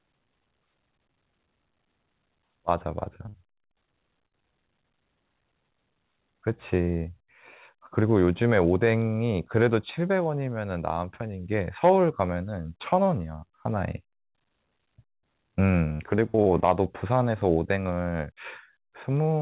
맞아, 맞아. 그치. 그리고 요즘에 오뎅이 그래도 700원이면은 나은 편인 게 서울 가면은 천 원이야 하나에. 음, 그리고 나도 부산에서 오뎅을 스무